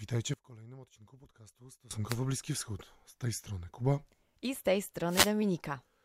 witajcie w kolejnym odcinku podcastu Stosunkowo Bliski Wschód. Z tej strony Kuba. I z tej strony Dominika.